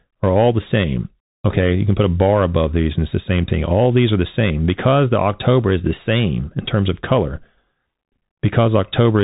are all the same. Okay, you can put a bar above these and it's the same thing. All these are the same because the October is the same in terms of color because October